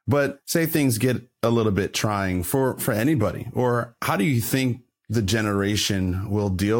but say things get a little bit trying for for anybody, or how do you think the generation will deal